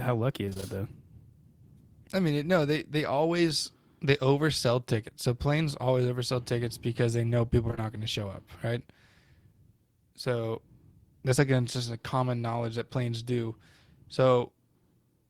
how lucky is that though? I mean, it, no, they they always they oversell tickets. So planes always oversell tickets because they know people are not going to show up, right? So that's like it's just a common knowledge that planes do. So